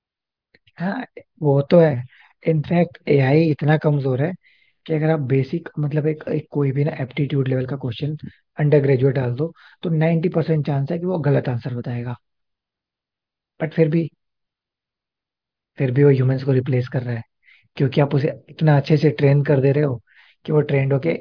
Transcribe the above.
हैं हाँ वो तो है इनफैक्ट एआई इतना कमजोर है कि अगर आप बेसिक मतलब एक, एक कोई भी ना एप्टीट्यूड लेवल का क्वेश्चन अंडर ग्रेजुएट डाल दो तो 90% परसेंट चांस है कि वो गलत आंसर बताएगा बट फिर भी फिर भी वो ह्यूमंस को रिप्लेस कर रहा है क्योंकि आप उसे इतना अच्छे से ट्रेन कर दे रहे हो कि वो ट्रेंड होके